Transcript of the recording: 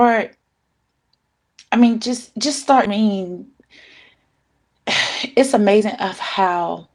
I mean, just just start mean, it's amazing of how